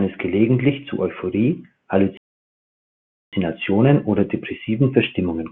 es gelegentlich zu Euphorie, Halluzinationen oder depressiven Verstimmungen